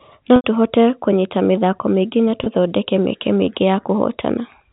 Notũhote kũnyita mĩ thako mĩ ingĩ na tũthondeke mĩ eke mĩ ingĩ ya kũhotana.